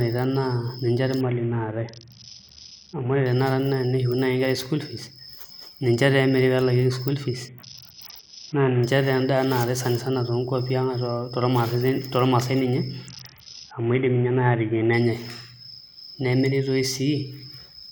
naa ninche imali naatae amu ore tanakata naa teneshukuni enkera school fees ninche taa emiri pee elakieki school fees naa ninche tee endaa naaitai sani sana too nkuapi tormaasai ninye amu indim ninye naai aateyieng' nenyai nemiri toi sii